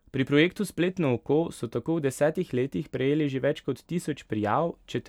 Pri projektu Spletno oko so tako v desetih letih prejeli že več kot tisoč prijav,